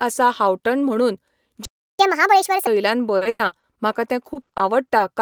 आसा हांवठण म्हणून जें महाबळेश्वर सैलान बरयलां म्हाका तें खूब आवट्टा